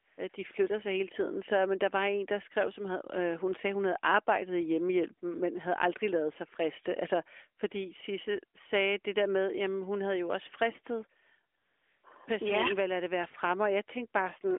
de flytter sig hele tiden. Så, men der var en, der skrev, som havde, øh, hun sagde, hun havde arbejdet i hjemmehjælpen, men havde aldrig lavet sig friste. Altså, fordi Sisse sagde det der med, jamen hun havde jo også fristet personen, ja. hvad lader det være fremme. Og jeg tænkte bare sådan,